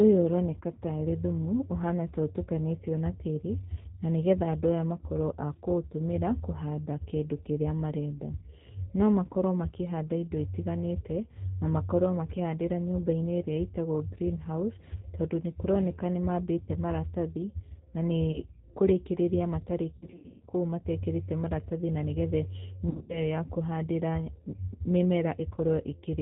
Ũyũ ũroneka ta arĩ thumu, ũhana ta ũtukanĩtio na tĩĩri, na nĩgetha andũ aya makorwo a kũũtũmĩra kũhanda kĩndũ kĩrĩa marenda. No makorwo makĩhanda indo itiganĩte, na makorwo makĩhandĩra nyũmba-inĩ ĩrĩa ĩtagwo green house, tondũ nĩ kũroneka nĩ mambĩte maratathi, na nĩ kũrĩkĩrĩria matarĩkĩrĩirie kũu matekĩrĩte maratathi, na nĩgetha nyũmba ĩyo ya kũhandĩra mĩmera ĩkorwo